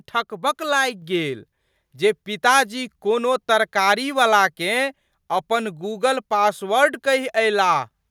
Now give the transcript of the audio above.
ठकबक लागि गेल जे पिताजी कोनो तरकारीवलाकेँ अपन गूगल पासवॉर्ड कहि अयलाह।